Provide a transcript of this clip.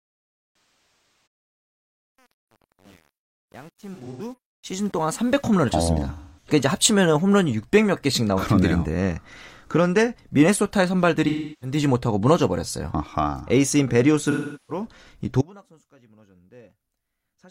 뉴욕 양키스도 그렇지만 엄청난 홈런의 팀이거든요. 예. 양팀 모두 시즌 동안 300 홈런을 쳤습니다. 어. 그러니까 이제 합치면 홈런이 600 몇 개씩 나온 그러네요. 팀들인데 그런데 미네소타의 선발들이 견디지 못하고 무너져 버렸어요. 에이스인 베리오스를 이 도브낙